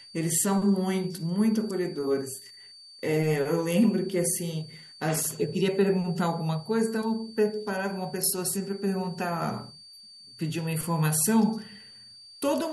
eles são muito, muito acolhedores. É, Eu lembro que assim, as- eu queria perguntar alguma coisa, então eu preparava uma pessoa sempre para perguntar, pedir uma informação. Todo